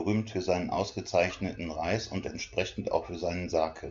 berühmt für seinen ausgezeichneten Reis und entsprechend auch für seinen Sake.